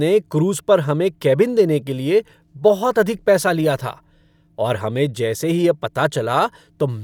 ने क्रूज़ पर हमें केबिन देने के लिए बहुत अधिक पैसा लिया था और हमें जैसे ही यह पता चला तो